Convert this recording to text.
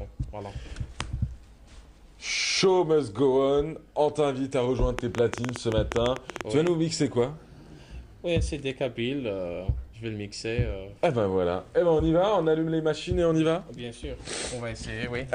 Voilà. Show must go on. On t'invite à rejoindre tes platines ce matin. Tu vas nous mixer quoi Oui, c'est des euh, je vais le mixer. Euh. eh Ah ben voilà. Eh ben on y va. On allume les machines et on y va. Bien sûr. On va essayer, oui.